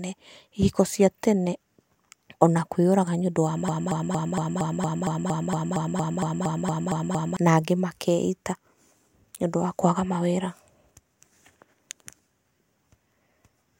ihiko cia tene ona kwĩyũraga nĩ ũndũ wa na angĩ makeita nĩ ũndũ wa kwaga mawĩra.